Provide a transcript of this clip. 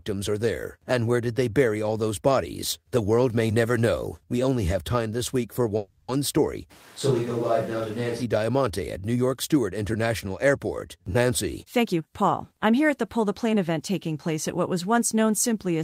victims are there? And where did they bury all those bodies? The world may never know. We only have time this week for one story, so we go live now to Nancy Diamante at New York Stewart International Airport. Nancy. Thank you, Paul. I'm here at the Pull the Plane event taking place at what was once known simply as